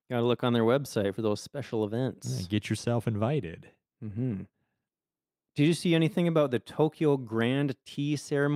Got to look on their website for those special events. Yeah, get yourself invited. Mm-hmm. Did you see anything about the Tokyo Grand Tea Ceremony